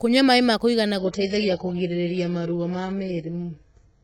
kũnyua maĩ makuigana gũteithagia kũgirĩrĩrĩa maruo ma miiri